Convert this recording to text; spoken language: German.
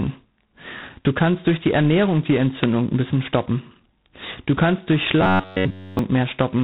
Du kannst durch die Ernährung die Entzündung ein bisschen stoppen. Du kannst durch Schlaf die Entzündung mehr stoppen.